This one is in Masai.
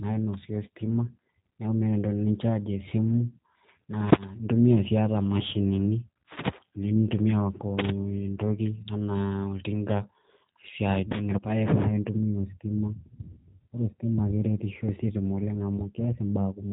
naa inuak sii ositima, naaku meeta entoki nincharge esimu, naa intumiya sii ata imashinini, nintumiya te entoki anaa oltinga, siatin orpaek naaku intumiya ositima. Ore ositima keretisho ositima oleng amu keas imbaa kumok